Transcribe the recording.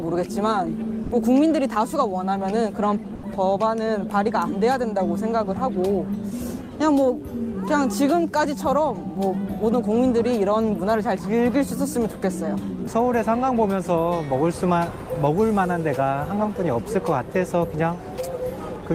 모르겠지만 뭐 국민들이 다수가 원하면은 그런 법안은 발의가 안 돼야 된다고 생각을 하고 그냥 뭐 그냥 지금까지처럼 뭐 모든 국민들이 이런 문화를 잘 즐길 수 있었으면 좋겠어요. 서울의서 한강 보면서 먹을 수만 먹을 만한 데가 한강뿐이 없을 것 같아서 그냥 그게